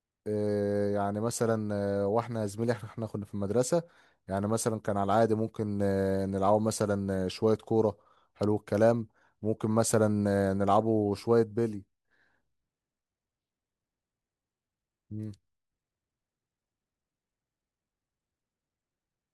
إيه يعني مثلا آه، واحنا يا زميلي احنا إحنا كنا في المدرسه يعني مثلا كان على العادي ممكن آه، نلعبوا مثلا آه، شويه كوره حلو الكلام ممكن مثلا آه، نلعبوا شويه بيلي